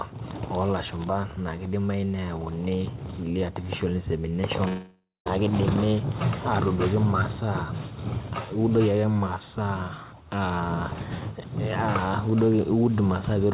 olashumba na kidimayu nayauni kulie artificial insemination kidimi atuudoki masaa ,iudoki aki masaa aa ee iud masaa